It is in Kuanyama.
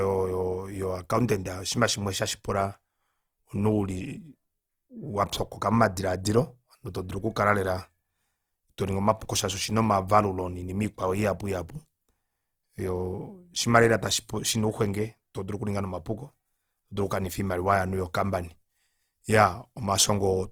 yo u accountant oshinima shimwe hashipula omunhu uli wapyokoka momadilaadilo hano todulu oku kala lela toningi omapuko shaashi oshina omavalulo noinima ikwaao ihapu ihapu yoo oshima lela shina ouxwenge todulu okuninga nomapuko oto dulu okukanifa omilai yovanhu yo campany iya omashongo oo